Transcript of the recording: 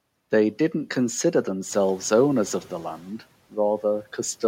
They didn't consider themselves owners of the land, rather